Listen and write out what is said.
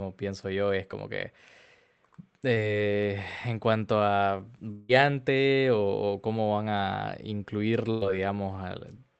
mismo pienso yo, es como que eh, en cuanto a variante o, cómo van a incluirlo, digamos, al